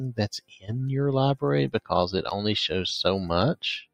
that's in your library because it only shows so much.